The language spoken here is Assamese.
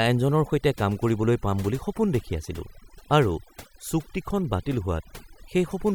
ক্লায়েণ্টজনৰ সৈতে কাম কৰিবলৈ পাম বুলি সপোন দেখি আছিলোঁ আৰু চুক্তিখন বাতিল হোৱাত সেই সপোন